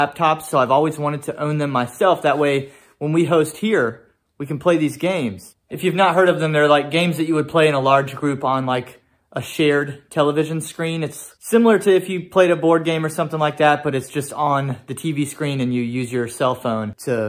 laptops, so I've always wanted to own them myself. That way, when we host here, we can play these games. If you've not heard of them, they're like games that you would play in a large group on like a shared television screen. It's similar to if you played a board game or something like that, but it's just on the TV screen and you use your cell phone to